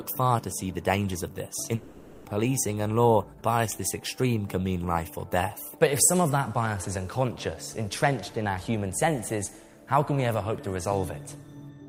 far to see the dangers of this. In policing and law, bias this extreme can mean life or death. But if some of that bias is unconscious, entrenched in our human senses, how can we ever hope to resolve it?